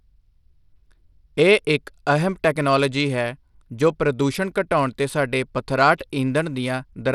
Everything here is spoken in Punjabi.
ਇਹ ਇੱਕ ਅਹਿਮ ਟੈਕਨੋਲੋਜੀ ਹੈ ਜੋ ਪ੍ਰਦੂਸ਼ਣ ਘਟਾਉਣ ਤੇ ਸਾਡੇ ਪਥਰਾਟ ਈਂਧਣ ਦੀਆਂ